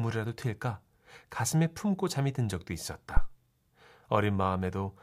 튈까 가슴에 품고 잠이 든 적도 있었다. 어린 마음에도